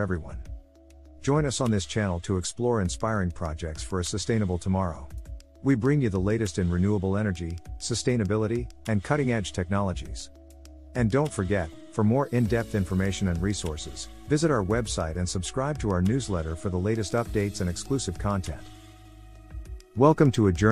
everyone. Join us on this channel to explore inspiring projects for a sustainable tomorrow. We bring you the latest in renewable energy, sustainability, and cutting edge technologies. And don't forget, for more in-depth information and resources, visit our website and subscribe to our newsletter for the latest updates and exclusive content. Welcome to a journey